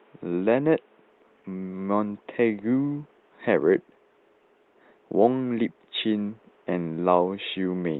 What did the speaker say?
Leonard Montague Harrod Wong Lip Chin and Lau Siew Mei